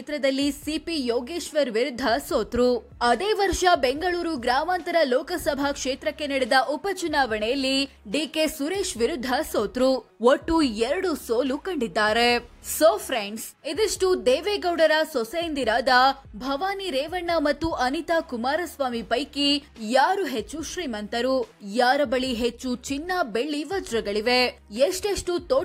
ಕ್ಷೇತ್ರದಲ್ಲಿ ಸಿಪಿ ಯೋಗೇಶ್ವರ್ ವಿರುದ್ಧ ಸೋತ್ರು ಅದೇ ವರ್ಷ ಬೆಂಗಳೂರು ಗ್ರಾಮಾಂತರ ಲೋಕಸಭಾ ಕ್ಷೇತ್ರಕ್ಕೆ ನಡೆದ ಉಪಚುನಾವಣೆಯಲ್ಲಿ ಡಿಕೆ ಸುರೇಶ್ ವಿರುದ್ಧ ವಿರುದ್ಧ ಸೋತ್ರು ಒಟ್ಟು ಎರಡು ಸೋಲು ಕಂಡಿದ್ದಾರೆ ಸೊ ಫ್ರೆಂಡ್ಸ್ ಇದಿಷ್ಟು ದೇವೇಗೌಡರ ಸೊಸೆಯಂದಿರಾದ ಭವಾನಿ ರೇವಣ್ಣ ಮತ್ತು ಅನಿತಾ ಕುಮಾರಸ್ವಾಮಿ ಪೈಕಿ ಯಾರು ಹೆಚ್ಚು ಶ್ರೀಮಂತರು ಯಾರ ಬಳಿ ಹೆಚ್ಚು ಚಿನ್ನ ಬೆಳ್ಳಿ ವಜ್ರಗಳಿವೆ ಎಷ್ಟೆಷ್ಟು